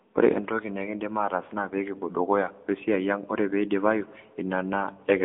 Ore entoki nikindim atas naa pekipwo dukuya wesiai ang ore pidipayu ina na